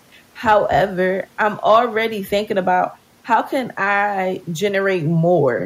However, I'm already thinking about how can I generate more?